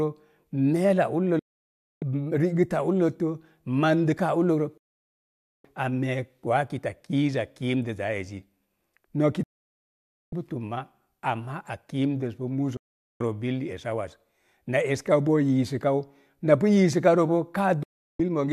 me̱e̱la ulləllə, rigəta ulləttə, mandəka ulləkrə, a me̱e̱k waa kitakiiza kumdəzzaa ezi. Nok ipu tumma, ama a kumdəz pu muzə bil esauwaz. Na eskau boo yiisə kan. Na pu yiisə kaurə boo kaa doosə bil monge